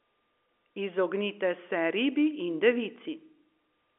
Izognite se ribi in devici.